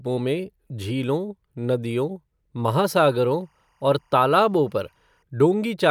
में झीलों, नदियों, महासागरों, और तालाबों पर डोंगी